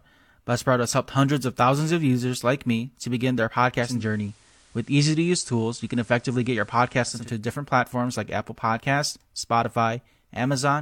Buzzsprout has helped hundreds of thousands of users like me to begin their podcasting journey. With easy to use tools, you can effectively get your podcast into different platforms like Apple Podcasts, Spotify, Amazon,